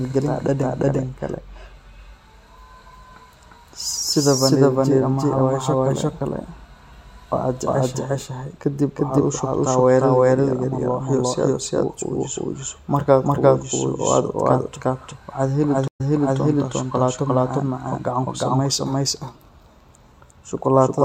gelin kartaa dhadhan kale sida vanilj ama xawaashyo kale oo aad jeceshahay. Kadibna waxaad u shubtaa weelal yar yar ama looxyo si ay ugu qaboojiso. Marka ay qaboojiso oo adkaato, waxaad heli doontaa shukulaato macaan oo gacan ku samays ah. Shukulaatada